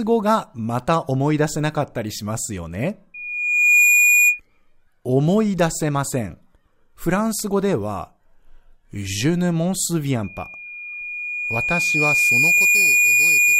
語がまた思い出せなかったりしますよね。思い出せません。フランス語では、je ne m'en souviens pas。私はそのことを覚えて